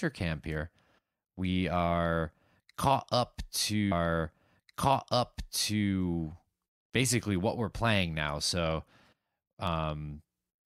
camp here. We are caught up to basically what we're playing now. So um,